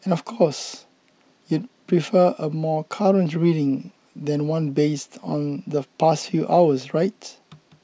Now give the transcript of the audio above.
and of course you prefer a more current reading than one based on the past few hours right